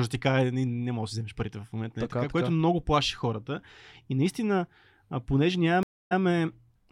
да ти каже, не, не можеш да си вземеш парите в момента, нали, така, така, така. което много плаши хората. И наистина, понеже нямаме